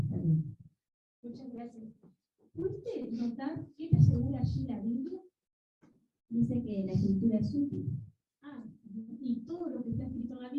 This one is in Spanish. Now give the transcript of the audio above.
está bien. Muchas gracias. ¿Puede notar qué te asegura allí la Biblia? Dice que la escritura es útil. Ah, y todo lo que está escrito en la